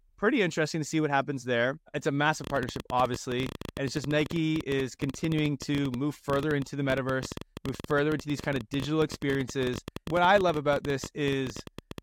pretty interesting to see what happens there. It's a massive partnership, obviously. And it's just Nike is continuing to move further into the metaverse, move further into these kind of digital experiences. What I love about this is